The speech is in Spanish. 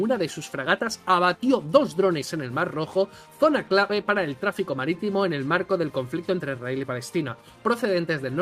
una de sus fragatas abatió dos drones en el Mar Rojo, zona clave para el tráfico marítimo en el marco del conflicto entre Israel y Palestina, procedentes del